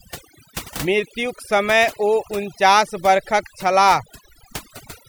मृत्युक समय ओ उनचास बरखक छलाह।